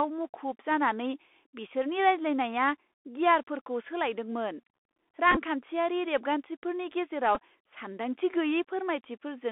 मुखुब जानानै, बिसोरनि रायज्लायनाया गियारफोरखौ सोलायदोंमोन, रांखान्थियारि रेबगान्थिफोरनि गेजेराव सानदांथि गैयै फोरमायथिफोरजों